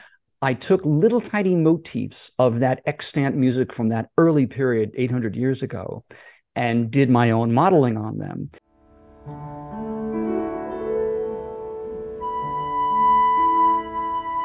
I took little tiny motifs of that extant music from that early period, 800 years ago, and did my own modeling on them.